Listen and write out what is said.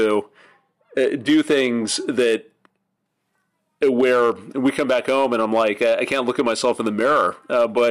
to uh, do things that where we come back home and I'm like, I can't look at myself in the mirror. Uh, but